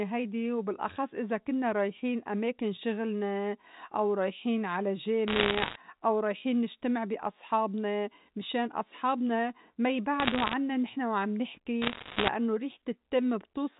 هيدي وبالأخص إذا كنّا رايحين أماكن شِغلنا أو رايحين على جامع أو رايحين نجتمع بي أصحابنا مِشان أصحابنا ما يبعدو عنّا نحن وعم نحكي لأنّو ريحة التّم بتوصل